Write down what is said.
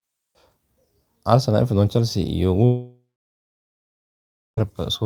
Arsenal, Everton, Chelsea IYO garabka